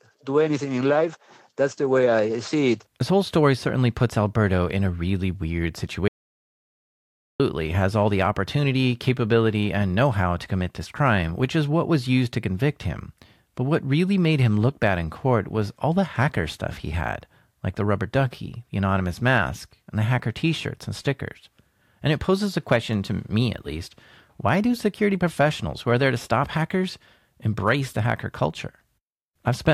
do anything in life. That's the way I see it. This whole story certainly puts Alberto in a really weird situation. absolutely has all the opportunity, capability, and know how to commit this crime, which is what was used to convict him. But what really made him look bad in court was all the hacker stuff he had like the rubber ducky, the anonymous mask, and the hacker t shirts and stickers. And it poses a question, to me at least, why do security professionals who are there to stop hackers embrace the hacker culture? I've spent